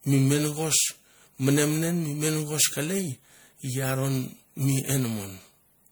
Mi mengos menemenen mi mengos kelei i aron mi enamon.